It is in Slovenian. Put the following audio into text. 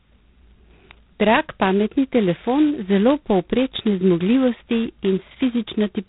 Drag pametni telefon zelo povprečne zmogljivosti in s fizično